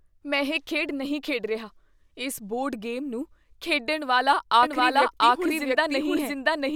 ਮੈਂ ਇਹ ਖੇਡ ਨਹੀਂ ਖੇਡ ਰਿਹਾ। ਇਸ ਬੋਰਡ ਗੇਮ ਨੂੰ ਖੇਡਣ ਵਾਲਾ ਆਖਰੀ ਵਿਅਕਤੀ ਹੁਣ ਜ਼ਿੰਦਾ ਨਹੀਂ ਹੈ।